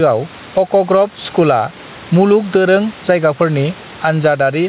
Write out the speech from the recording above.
अ'क ग्र'व स्कूलआ मुलुग दोरों जायगाफोरनि आनजादारि